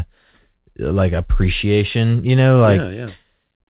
like appreciation. You know, like yeah, yeah.